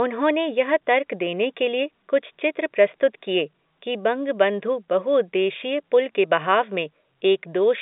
उन्होंने यह तर्क देने के लिए कुछ चित्र प्रस्तुत किए कि बंगबंधु बहु उद्देशीय पुल के बहाव में एक दोष